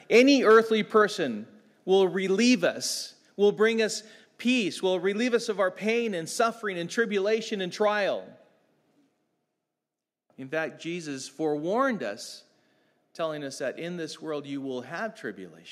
any earthly person will relieve us, will bring us peace, will relieve us of our pain and suffering and tribulation and trial. In fact, Jesus forewarned us, telling us that in this world you will have tribulation.